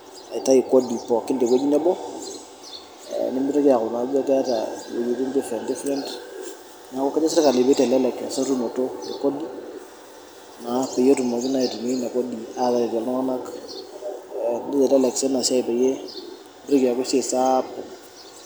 aitayu kodi pookin tewueji nebo ee nemitoki aaku keeta iweujitin different different neeku kejo sirkali pee itelelek esotunoto ekodi pee etumoki naa aitumia ina kodi aalakie iltung'anak nita sii ina siai mitoki aaku esiai saapuk